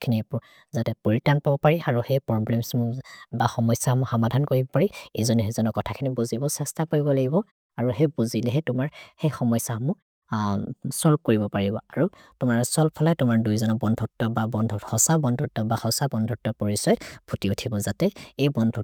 दुखेनि जते परितन् पपरि। अरो हेइ प्रोब्लेम्स् ब हमैस हमु हमधन् कोइ एब परि। इजनि हेइ जन कथकिनि बोजिब सस्तबुर् कोइ बलगि एब। अरो हेइ बोजिबे हेइ तुम्हर् हेइ हमैस हमु सोल् कोइ एब परि एब। अरो तुम्हर् सोल् फल तुम्हर् दुजन बन्थोत ब बन्थोत हस बन्थोत ब हस बन्थोत परे सए फुतिओ थिब। जते ए बन्थोतो